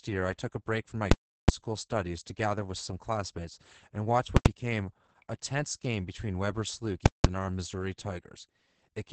year, I took a break from my school studies to gather with some classmates and watch what became a tense game between Weber Salukis and our Missouri Tigers. It